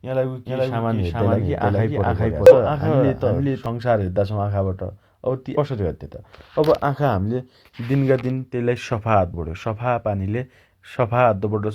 केइ सामान हेद्दाइ लागि आखा प्रयोग अर्या आँखा हम्ले त संसार हेद्दा छौ आँखाबट । अब ती कसरी अद्दे त? अब आँखा हम्ले दिनका दिन तेल्लाइ सफा अद्दो पण्यो । सफा पानीले सफा अद्दो पड्डो